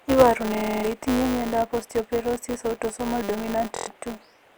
Iporu ne itinye miondap Osteopetrosis autosomal dominant type 2?